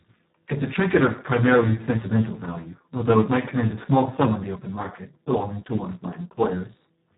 It's a trinket of primarily sentimental value, although it might command a small sum on the open market, belonging to one of my employers.